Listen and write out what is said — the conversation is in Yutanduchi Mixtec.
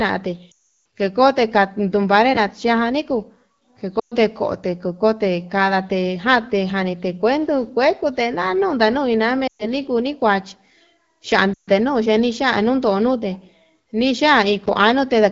nata'a, tekote varejan xhe'e najan nikuu tekote kukote kandate jante kanite kuento kue kute jan nunda nui ñamene nikuni kuachi, chandenuu chani nixhanuu ndo'o nutee niya'á nikuanu